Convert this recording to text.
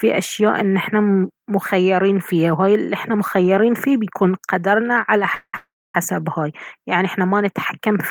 في اشياء ان احنا مخيرين فيها وهاي الي احنا مخيرين فيه بيكون قدرنا على حسب هاي يعني احنا ما نتحكم في